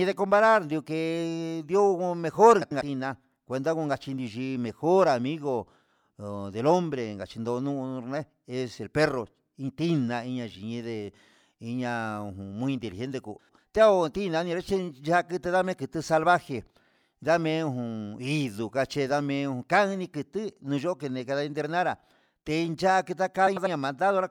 cumparal yuké, nriogo mejor nga tiná, cuenta nguana nguinachi mejor amigo, ho del hombre cachinronuu, nue es el perro iin tiná ayinai de iña mjy inteligente tau tina nani ni ché ii yakitinrami nguticha'a, salvaje ndame jun nguido kachi name'e uun kan diketi nuu yu nokene kada intenará, ndeiya kadaiña nayanra